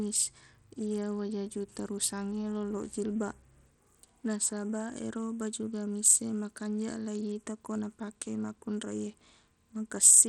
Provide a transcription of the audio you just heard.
iya wajaju terusangnge lollong jilbab nasabaq ero baju gamis e makanjaq leiita ko napake makkunrai e makessing